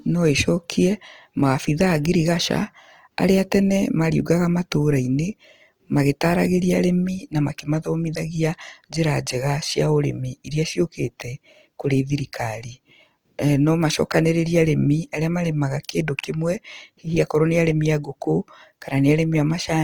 no ĩcokie maabithaa a ngirigaca, arĩa tene mariũngaga matũũra-inĩ magĩtaragĩria arĩmi na makĩmathomithagia njĩra njega cia ũrĩmi iria ciũkĩte kũrĩ thirikari. No macokanĩrĩrie arĩmi arĩa marĩmaga kĩndũ kĩmwe, hihi akorwo nĩ arĩmi a ngũkũ, kana nĩ arĩmi a macani,